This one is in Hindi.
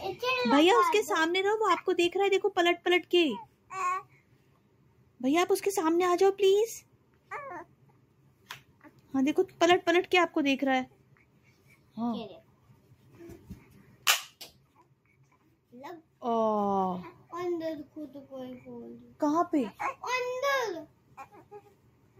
भैया उसके सामने रहो वो आपको देख रहा है देखो पलट पलट के भैया आप उसके सामने आ जाओ प्लीज हाँ देखो पलट पलट के आपको देख रहा है हाँ Oh. अंदर खुद कोई कहाँ पे अंदर